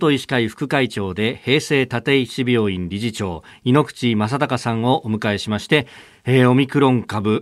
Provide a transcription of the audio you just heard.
都医師会副会長で平成立石病院理事長井猪口正隆さんをお迎えしまして、えー、オミクロン株、